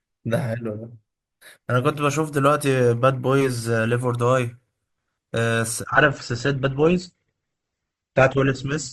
ده حلو ده انا كنت بشوف دلوقتي باد بويز ليفر داي عارف سلسلة باد بويز بتاعت ويل سميث